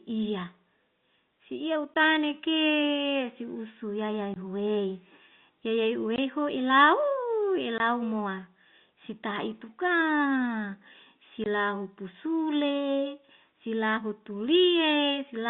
iya si ya utane ke si usu yayai huwei yayai uweho ilao uuuu ilau moa sita itu ka silahu pusule silahu tu lie